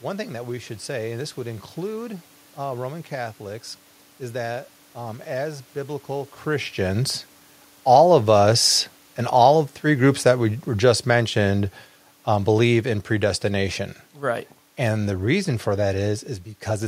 one thing that we should say, and this would include uh, Roman Catholics, is that um, as biblical Christians all of us and all of three groups that we were just mentioned um, believe in predestination. Right. And the reason for that is is because